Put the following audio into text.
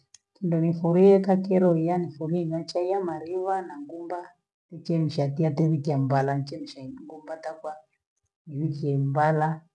Kindo nifuriye ka kilo niya nifurii, nachelea mariva na ngunga, kuchemsha atiatu wiki ya mbala, nichemshwa ingenga takwa, niwikie mbala,